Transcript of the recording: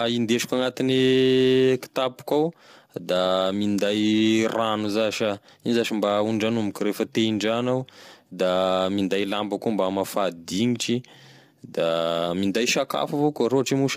hindesiko agnatine kitapoko ao da minday ragno zash ah igny zash mba hondragnomiko refa te hindragno aho, da minday lamba koa mba hamafa dignitry da minday sakafo avao koa raha ohatry hoe